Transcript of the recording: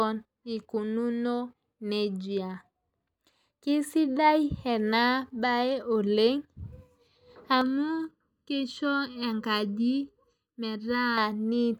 ikununo neija. Kisidai enaa bae oleng' amuu kiisho enkaji meeta neat